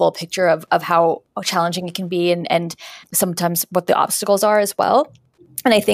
full picture of, of how challenging it can be and, and sometimes what the obstacles are as well. And I think